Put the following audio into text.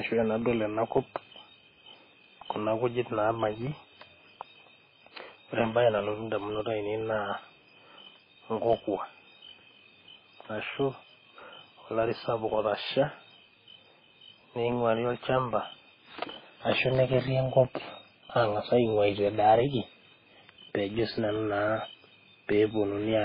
arashu enadol enakop kuna kujit nabanji ore embaye nalotu indamunot ainei naa inkokua ashu olari sapuk otasha neing'uari olchamba ashu nekeri enkop ang'as aing'ua etu edaareki pejo sinanu naa peponunui